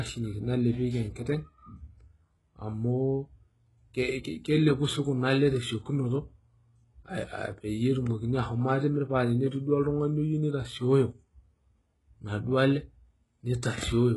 mashini nalepieki enkiteng amu kelepu sii kuna ale tesiokinoto peyie etumokini ahom atimir paa tenetii duo oltungani oyieu nitasioyo inaduoo ale ,nitasioyo